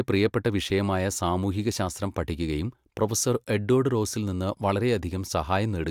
പ്രിയപ്പെട്ട വിഷയമായ സാമൂഹികശാസ്ത്രം പഠിക്കുകയും പ്രൊഫസർ എഡ്വേർഡ് റോസിൽ നിന്ന് വളരെയധികം സഹായം